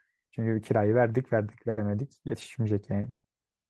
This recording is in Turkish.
Çünkü kirayı verdik verdik veremedik yetişmeyecek yani.